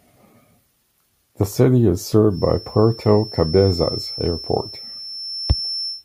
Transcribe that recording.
The city is served by Puerto Cabezas Airport.